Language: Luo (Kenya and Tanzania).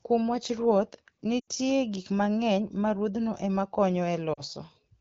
Kuom wach ruoth, nitie gik mang'eny ma ruodhno ema konyo e loso.